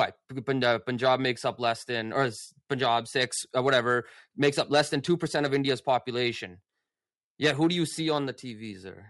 Why Punjab makes up less than or Punjab Sikhs or uh, whatever makes up less than two percent of India's population. Yet who do you see on the TVs there?